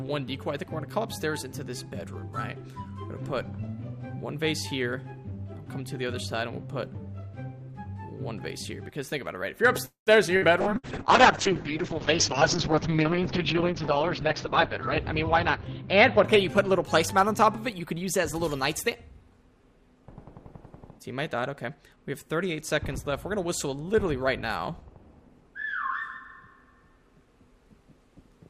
one decoy. I think we're gonna come upstairs into this bedroom, right? We're gonna put one vase here, come to the other side, and we'll put one vase here. Because think about it, right? If you're upstairs in your bedroom, I'd have two beautiful vase vases worth millions, cajillions of dollars next to my bed, right? I mean, why not? And, can you put a little placemat on top of it, you could use that as a little nightstand. my died, okay. We have 38 seconds left. We're going to whistle literally right now.